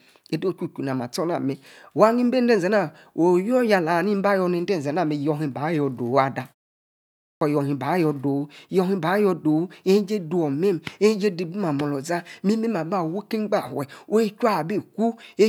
astor na mer, wa amim be-ende, ezee-na oh yo-yor alahami mba yor nede-yor nede-ezeena. yor mba yor, dowa ada ko-yor mba yon dowu, m-ejie de, wor ma, mem, ejie de ibum amor-lor za, mimem aba wiki-iyanfe, e-chuwa, abi ku,